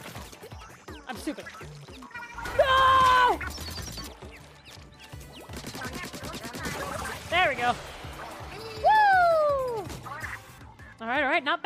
I'm stupid. No! There we go. Woo! Alright, alright, not